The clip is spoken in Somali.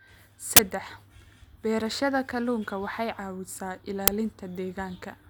Saddex, beerashada kalluunku waxay caawisaa ilaalinta deegaanka.